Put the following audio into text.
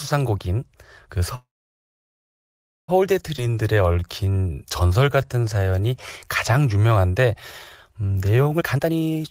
동상수상곡인 그 서울대 트리오의 연인들에 얽힌 전설 같은 사연이 가장 유명한데 음, 내용을 간단히